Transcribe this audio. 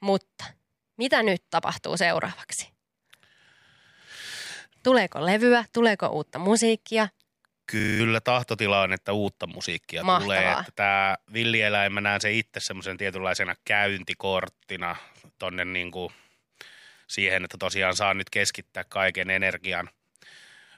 Mutta mitä nyt tapahtuu seuraavaksi? Tuleeko levyä? Tuleeko uutta musiikkia? Kyllä, tahtotila on, että uutta musiikkia Mahtavaa. tulee. Että tämä villieläin, mä näen se itse semmoisen tietynlaisena käyntikorttina tonne niin kuin siihen, että tosiaan saan nyt keskittää kaiken energian